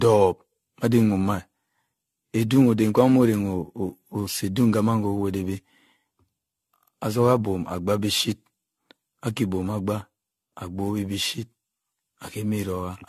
ade-nwu-mna. osi-kwumina mosanghe osi-ekwun samina-ode beh. atogha ibon agbah. agbowe beh chip ake mmi itoka